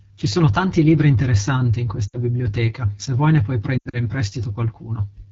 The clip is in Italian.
Ci sono tanti libri interessanti in questa biblioteca, se vuoi ne puoi prendere in prestito qualcuno.